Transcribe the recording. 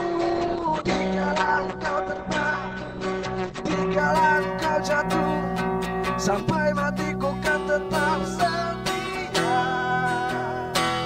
Sampai matiku kan tetap setia